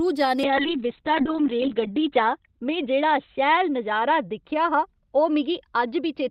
जाने आह्ली विस्टाडोम रेलगड्डी चा में जेह्ड़ा शैल नज़ारा दिक्खेआ हा, ओह् मिगी अज्ज बी